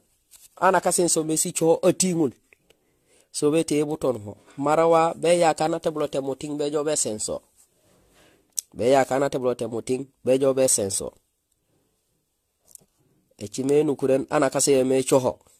anak aséén so mé sicoho atiŋul, so bétéhul boto nuho. Mara wa béyakaar nétébulotééb muting béjoow béséén so, béyakaar natébulotééb muting béjoow béséén so. Ēcimé énukuréén aan nak asin yo mé écoho,